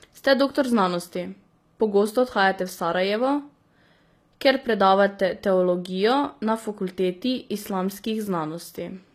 Ste doktor znanosti, pogosto odhajate v Sarajevo, kjer predavate teologijo na Fakulteti islamskih znanosti.